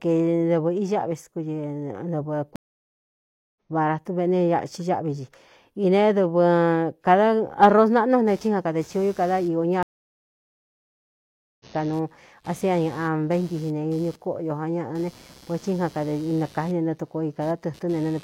dɨvɨ̄ i ñáꞌvi k ɨdɨvɨ varatúveꞌne aꞌchi ñáꞌví ci ine dvɨdaaros naꞌnu jne tí ja kade ciun ñú kadá io nchika nuu a sia ñaꞌa véntii ne ñu kóꞌyo á ñaꞌa ne pueí a nakāí ne nɨtukoo i kādá tɨtú́ nenanɨvexi